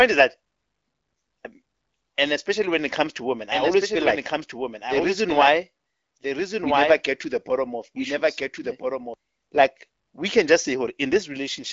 is that and especially when it comes to women, I always feel like the reason why we never get to the bottom of issues, like we can just say, in this relationship,